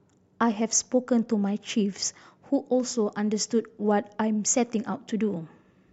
I have spoken to my chiefs who also understood what I'm setting out to do